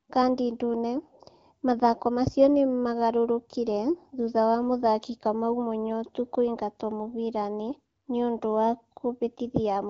Kandi ndune: Mathako macio nĩ magarũrũkire thutha wa mũthaki Kamau Mũnyotu kũingatwo mũbira-inĩ nĩ ũndũ wa kũhĩtithia